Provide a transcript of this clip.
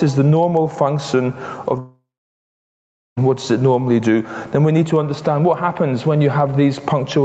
is the normal function of what does it normally do, then we need to understand what happens when you have these punctuation